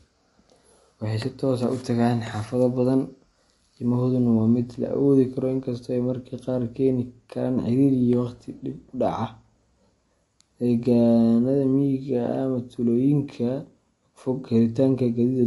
waxay si toos ah u tagaan xaafado badan, qiimahooduna waa mid la awoodi karo, inkastoo ay mararka qaar keeni karaan ciriiri iyo waqtiga dib u dhaca. Deegaannada miyiga ah ama tuulooyinka fogfog, helitaanka gaadiid